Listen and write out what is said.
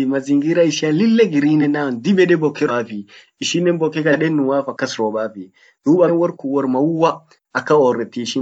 mazingira ishian lilla green Maenan dib ede bokken robafi .ishinen bokke kan kadenumaf robafi. Dub amminen wor kun wor mauwa akan orreti ishin.